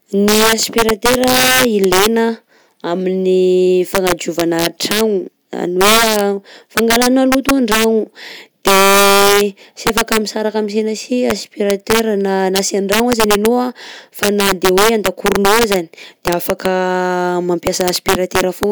Ny aspiratera ilaina amin'ny fagnadiovana tragno, zany hoe fangalana loto an-dragno, de sy afaka misaraka aminsena si aspiratera na na sy an-dragno azany ianao anh fa na de hoe an-dakoronao azany de afaka mampiasa aspiratera foagna